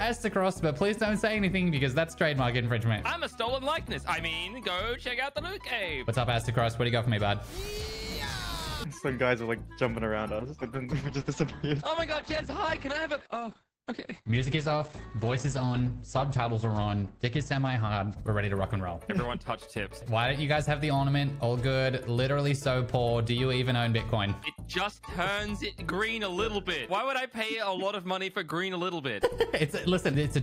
Astacross, but please don't say anything because that's trademark infringement. I'm a stolen likeness. I mean, go check out the look, Cave. What's up, Astacross? What do you got for me, bud? Some guys are like jumping around us, but then we just disappeared. Oh my god, Jez! hi, can I have a... Oh, Okay. Music is off, voice is on, subtitles are on, dick is semi-hard. We're ready to rock and roll. Everyone touch tips. Why don't you guys have the ornament? All good. Literally so poor. Do you even own Bitcoin? It just turns it green a little bit. Why would I pay a lot of money for green a little bit? it's Listen, it's a